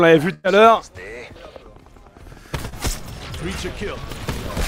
on l'avait vu tout à l'heure.